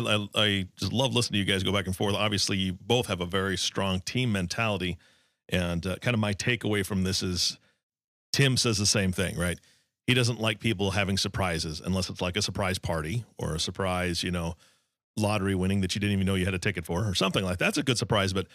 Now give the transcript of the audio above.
I, I, I, just love listening to you guys go back and forth. Obviously, you both have a very strong team mentality. And uh, kind of my takeaway from this is Tim says the same thing, right? He doesn't like people having surprises unless it's like a surprise party or a surprise, you know, lottery winning that you didn't even know you had a ticket for or something like that. That's a good surprise, but